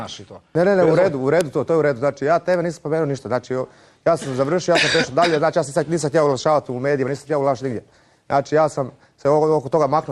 znaš i to. Ne, ne, ne, u redu, u redu to, to je u redu. Znači ja tebe nisam spomenuo ništa, znači ja sam završio, ja sam prešao dalje, znači ja sam nisam htio oglašavati u medijima, nisam htio ulašati nigdje. Znači ja sam se oko toga maknuo